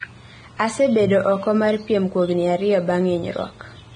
Asebedo oko mar piem kuom higni ariyo bang' inyruok